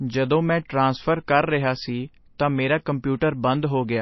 ਜਦੋਂ ਮੈਂ ਟ੍ਰਾਂਸਫ਼ਰ ਕਰ ਰਿਹਾ ਸੀ ਤਾਂ ਮੇਰਾ ਕੰਪਿਊਟਰ ਬੰਦ ਹੋ ਗਿਆ।